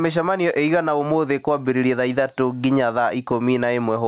mĩcemanio ĩigana ũmũthĩ kwambĩrĩria thaa ithatũ nginya thaa ikũmi na ĩmwe